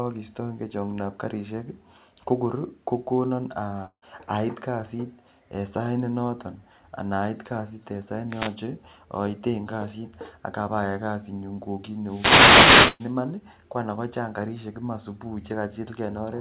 kakaeista chang'indo ap karishek ko kora kor kokona ait kasit eng' sait ne noton anan ait kasit eng' sait ne yache aiten eng' kasit ak ipayai kasitnyu kou kiit neu. Amu en iman ko anan ko chang' karishek subuhi che kachilgei eng' oret